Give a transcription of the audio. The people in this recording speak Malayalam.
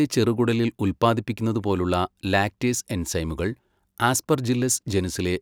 ചെറുകുടലിൽ ഉൽപ്പാദിപ്പിക്കുന്നതുപോലുള്ള ലാക്റ്റേസ് എൻസൈമുകൾ ആസ്പർജില്ലസ് ജനുസ്സിലെ